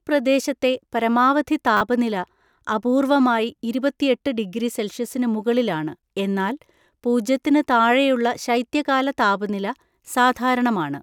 പ്രദേശത്തെ പരമാവധി താപനില അപൂർവ്വമായി ഇരുപത്തെട്ടു ഡിഗ്രി സെൽഷ്യസിനു മുകളിലാണ്, എന്നാൽ പൂജ്യത്തിന് താഴെയുള്ള ശൈത്യകാല താപനില സാധാരണമാണ്.